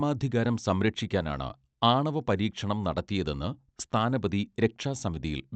പരമാധികാരം സംരക്ഷിക്കാനാണ് ആണവപരീക്ഷണം നടത്തിയതെന്ന് സ്ഥാനപതി രക്ഷാസമിതിയിൽ